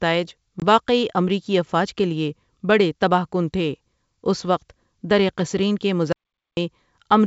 نتائج واقعی امریکی افواج کے لیے بڑے تباہ کن تھے اُس وقت درقصرین کے مضافات میں